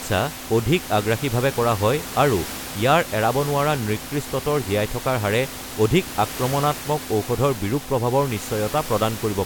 অধিক আগ্ৰাসীভাৱে কৰা হয় আৰু ইয়াৰ এৰাব নোৱৰা নিকৃষ্টতৰ জীয়াই থকাৰ হাৰে অধিক আক্ৰমণাত্মক ঔষধৰ বিৰূপ প্ৰভাৱৰ নিশ্চয়তা প্ৰদান কৰিব